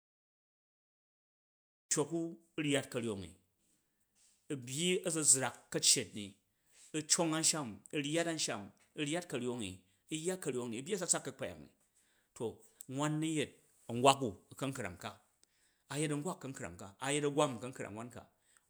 ara̱ntyok u̱ ryat ka̱ryong u̱ byyi a̱zuzrak ka̱cet ru u̱ cong a̱nsham, u̱ ryat a̱nsham u̱ ryat ka̱ryong, u̱byyi a̱tsa̱tsak ka̱kpyang ni to wan na̱ yet a̱ngwak u u̱ ka̱nkrang ka a̱ yet a̱ngwak u̱ ka̱n krang ka a̱yet a̱gwam u̱ ka̱nkrang wan ka